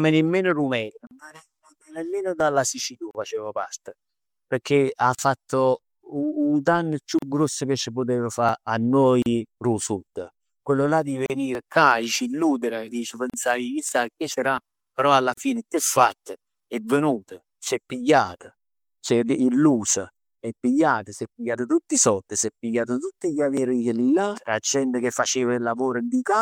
nemmeno 'nu metr, ma nemmeno dalla Sicilia 'o facev part. Pecchè ha fatto 'o danno chiù gruoss cà c' putev fa a noi dò Sud. Quello là di venire cà, 'e ci illudere, 'e s' pensà a chissà che c' dà, però alla fine che è fatt? È venut, s'è pigliat, c'ha illus, è pigliat, s'è pigliat tutt 'e sord, s'è pigliat tutt gli averi chellillà dà gent ca facev 'e lavor dint 'e